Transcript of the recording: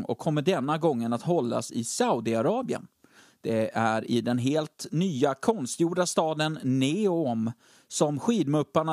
och kommer denna gången att hållas i Saudiarabien. Det är i den helt nya konstgjorda staden Neom som skidmupparna